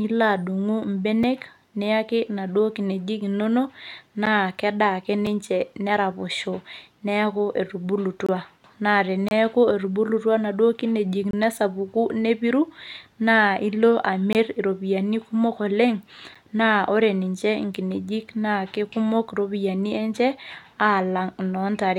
nilo adung'u ibenek, niaki inaduo kinejik inonok, naa kedaa ake ninche neraposho, neeku etubulutua. Na teneeku etubulutua naduo kinejik nesapuku, nepiru, naa ilo amir iropiyiani kumok oleng',naa ore ninche inkinejik, naa kekumok iropiyiani enche, aalang' inoo ntare.